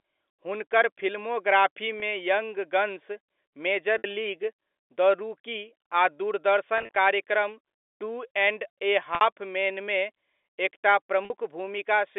हुनकर फिल्मोग्राफीमे young guns, major league, the rookie आ दूरदर्शन कार्यक्रम टू एण्ड ए हाफ़ मेनमे एकटा प्रमुख भूमिका